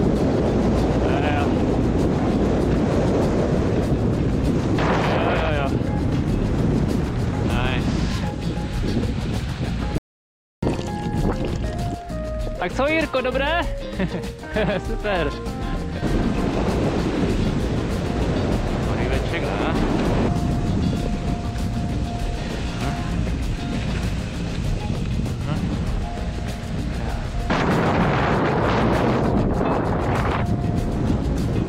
Tak co Jirko, dobré? Super. Rýleček, ne?